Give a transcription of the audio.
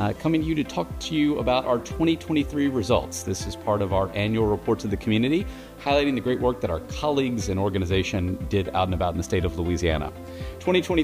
Uh, coming to you to talk to you about our 2023 results. This is part of our annual report to the community, highlighting the great work that our colleagues and organization did out and about in the state of Louisiana. 2023